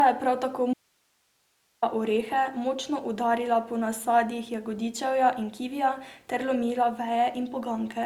je prav tako orehe, močno udarila po nasadih jagodičevja in kivija ter lomila veje in poganjke.